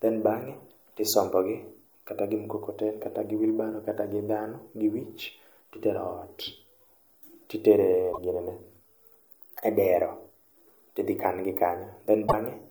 then bang'e to isombogi kata gi mukokoteni kata gi wheel barrow, kata gidhano gi wich to itero ot. To itero e ginene, edero to idhi kan gi kanyo, then bang'e